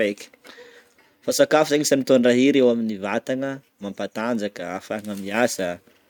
raika, fa ny sakafo zany anisany mitondra hery amin'ny vatagna mampatanjaka afahana miasa